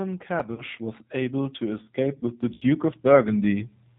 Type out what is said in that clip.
Caboche was able to escape with the Duke of Burgundy.